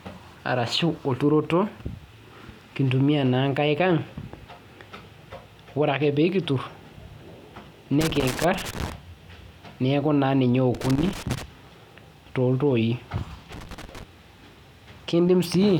arashu olturoroto , kintumia naa nkaik ang ore ake pee kitur nikinkar neaku naa ninye eokuni toltoi. Kindim sii